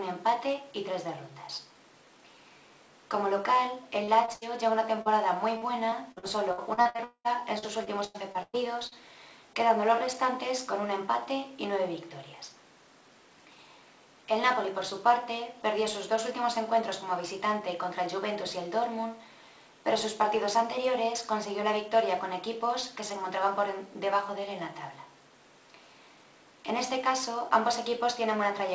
empate y tres derrotas. Como local, el Lazio lleva una temporada muy buena con solo una derrota en sus últimos 11 partidos, quedando los restantes con un empate y nueve victorias. El Napoli, por su parte, perdió sus dos últimos encuentros como visitante contra el Juventus y el Dortmund, pero sus partidos anteriores consiguió la victoria con equipos que se encontraban por debajo de él en la tabla. En este caso, ambos equipos tienen buena